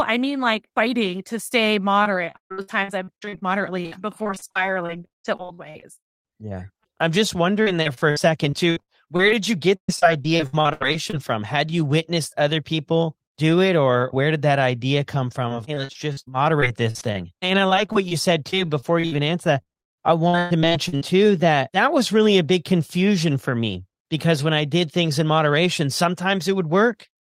I mean like fighting to stay moderate on those times I drink moderately before spiraling to old ways. Yeah. I'm just wondering there for a second, too. Where did you get this idea of moderation from? Had you witnessed other people do it, or where did that idea come from of, hey, let's just moderate this thing? And I like what you said, too, before you even answer that. I wanted to mention, too, that that was really a big confusion for me because when I did things in moderation, sometimes it would work